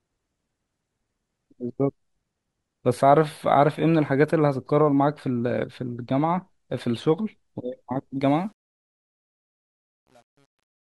بالظبط بس عارف عارف ايه من الحاجات اللي هتتكرر معاك في ال- في الجامعة في الشغل معاك في الجامعة الإحساس بالندم